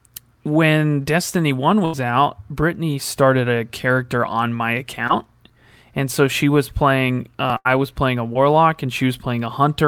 when Destiny 1 was out, Brittany started a character on my account. And so she was playing, uh, I was playing a warlock and she was playing a hunter